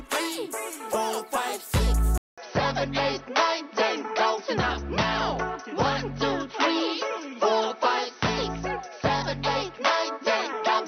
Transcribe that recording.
five, six, seven, eight, nine, ten, counting up now. One, two, three, four, five, six, seven, eight, nine, ten, counting